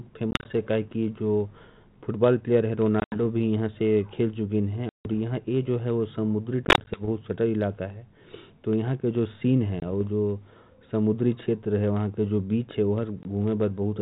मशहूर है। रोनाल्डो भी पुर्तगाल के लिए मैच खेल चुके हैं। समुद्री तट से सटा हुआ होने के कारण, वहां घूमने के लिए भी बहुत